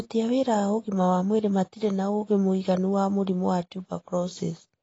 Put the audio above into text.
Aruti a wĩra a ũgima wa mwĩrĩ matirĩ na ũũgĩ mũiganu wa mũrimũ wa tuberculosis